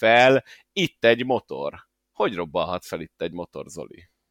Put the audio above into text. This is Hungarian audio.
fel itt egy motor? Hogy robbanhat fel itt egy motor, Zoli?